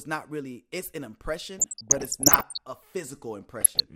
it's not really it's an impression, but it's not a physical impression